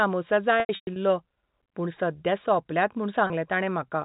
सामुसा जाय आशिल्लो, पूण सद्या सोंपल्यात म्हूण सांगलें ताणें म्हाका.